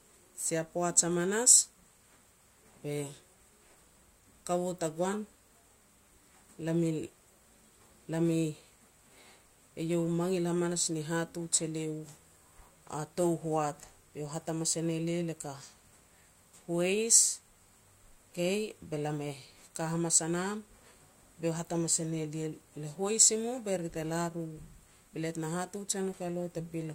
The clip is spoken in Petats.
sia poaj hamanas, be kaua tagoan, lam i-lam i, eiau e mangil hamanas ni hatuj elia u, a tou hoat. Be iau e hat hamas e ne lia, lia ka hois, kei be lam e ka hamas a nam, be hat hamas e ne lia, "Le hois i nom be ri te la ru, be lia tena hatuj e nouk elo te pil